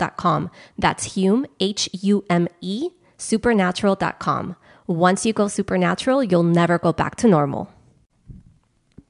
That's Hume, H U M E, supernatural.com. Once you go supernatural, you'll never go back to normal.